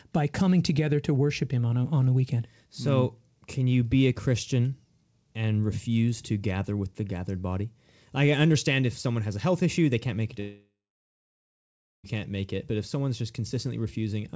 by coming together to worship Him on a, on a weekend. So hmm. Can you be a Christian and refuse to gather with the gathered body? I understand if someone has a health issue, they can't make it to can't make it. But if someone's just consistently refusing,